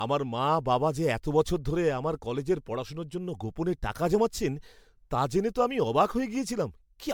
আমার মা বাবা যে এত বছর ধরে আমার কলেজের পড়াশোনার জন্য গোপনে টাকা জমাচ্ছেন তা জেনে তো আমি অবাক হয়ে গিয়েছিলাম। কি